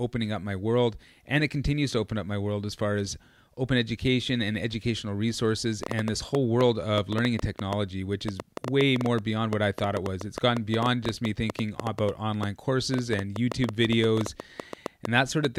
opening up my world and it continues to open up my world as far as open education and educational resources and this whole world of learning and technology, which is way more beyond what I thought it was. It's gone beyond just me thinking about online courses and YouTube videos and that sort of